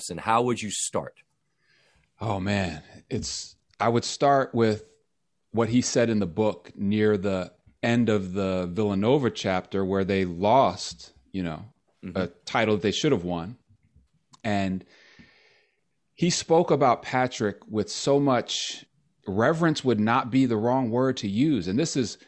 how would you start? Oh, man. It's, I would start with what he said in the book near the end of the Villanova chapter where they lost, you know, mm-hmm. a title that they should have won. And he spoke about Patrick with so much reverence would not be the wrong word to use. And this is